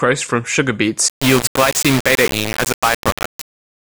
from sugar beets yields glycine betaine as a byproduct.